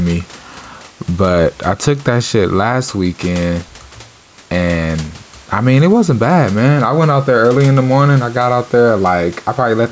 me. But I took that shit last weekend and I mean it wasn't bad, man. I went out there early in the morning. I got out there like I probably left